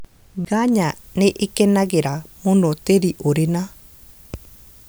Biringanya nĩ ĩkenagĩra mũno tĩri ũrĩ na